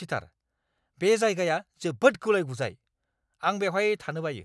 बे जायगाया जोबोद गुलाइ-गुजाइ, आं बेवहाय थानो बायो।